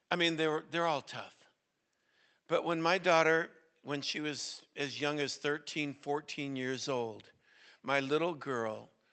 I mean, they were, they're all tough. But when my daughter, when she was as young as 13, 14 years old, my little girl